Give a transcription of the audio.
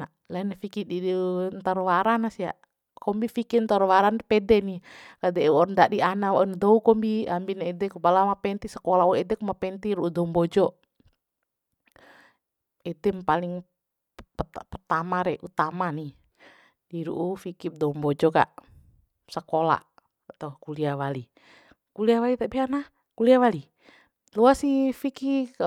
na lain fiki di ru'u ntaur wara na sia kombi fikin ntaul waran pede ni kade'e wa'u ndadi ana wa'un dou kombi ambin edek pala ma penti sakola wa'u edek ma penti ru'u doum mbojo ede mpaling pama re utama ni di ru'u fikip dou mbojo ka sakola atau kuliah wali kuliah wali tabe ana kuliah wali loasi fiki ka